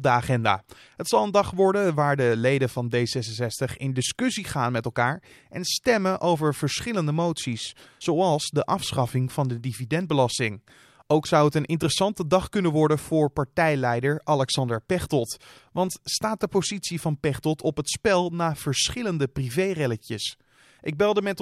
de agenda. Het zal een dag worden waar de leden van D66 in discussie gaan met elkaar en stemmen over verschillende moties, zoals de afschaffing van de dividendbelasting. Ook zou het een interessante dag kunnen worden voor partijleider Alexander Pechtold. Want staat de positie van Pechtold op het spel na verschillende privérelletjes? Ik belde met